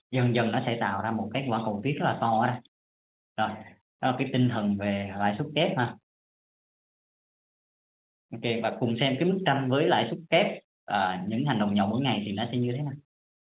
dần dần nó sẽ tạo ra một cái quả cầu tuyết rất là to đó rồi đó là cái tinh thần về lãi suất kép ha ok và cùng xem cái mức trăm với lãi suất kép à, những hành động nhỏ mỗi ngày thì nó sẽ như thế nào